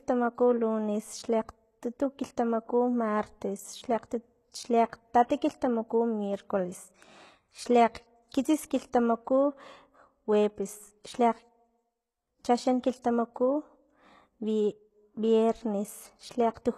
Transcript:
kilhtamaku lunes, xli akgtutu kilhtamaku martes, xli akgtu- xliakgtati kilhtamaku miercoles, xliakgkitsis kultamaku jueves, xliakgchaxan kilhtamaku viernes, xliakgtujun